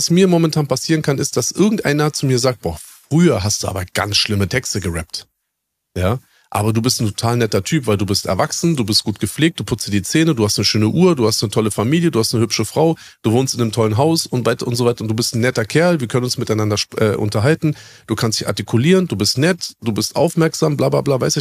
was mir momentan passieren kann, ist, dass irgendeiner zu mir sagt, boah, früher hast du aber ganz schlimme Texte gerappt. Ja, aber du bist ein total netter Typ, weil du bist erwachsen, du bist gut gepflegt, du putzt dir die Zähne, du hast eine schöne Uhr, du hast eine tolle Familie, du hast eine hübsche Frau, du wohnst in einem tollen Haus und, weit und so weiter und du bist ein netter Kerl, wir können uns miteinander äh, unterhalten, du kannst dich artikulieren, du bist nett, du bist aufmerksam, bla bla bla, weiß